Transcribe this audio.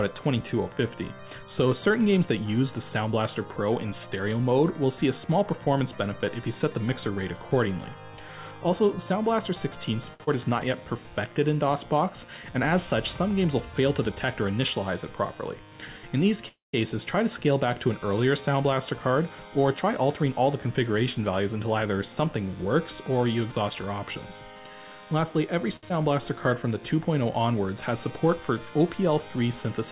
at 22050, so certain games that use the Sound Blaster Pro in stereo mode will see a small performance benefit if you set the mixer rate accordingly. Also, Sound Blaster 16 support is not yet perfected in DOSBox, and as such, some games will fail to detect or initialize it properly. In these cases, try to scale back to an earlier Sound Blaster card, or try altering all the configuration values until either something works or you exhaust your options. Lastly, every Sound Blaster card from the 2.0 onwards has support for OPL3 synthesized